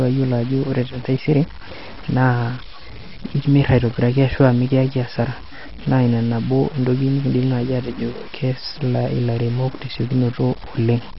niyiolo ajo ore tentaisere, naa imirta aitobiraki ashua mikiyaki asara. Naa ina entoki nabo naaji naidim atejo kees ilairemok tesiokinoto oleng.